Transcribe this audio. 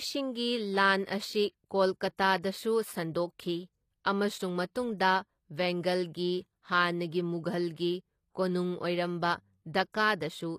ꯂꯥꯟꯃꯤꯁꯤꯡꯒꯤ ꯂꯥꯟ ꯑꯁꯤ ꯀꯣꯜꯀꯇꯥꯗꯁꯨ ꯁꯟꯗꯣꯛꯈꯤ ꯑꯃꯁꯨꯡ ꯃꯇꯨꯡꯗ ꯕꯦꯡꯒꯜꯒꯤ ꯍꯥꯟꯅꯒꯤ ꯃꯨꯘꯜꯒꯤ ꯀꯣꯅꯨꯡ ꯑꯣꯏꯔꯝꯕ ꯗꯛꯀꯥꯗꯁꯨ